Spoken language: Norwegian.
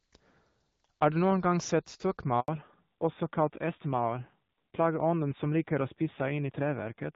Har du noen gang sett stokkmaur, også kalt hestemaur, plageånden som liker å spise seg inn i treverket?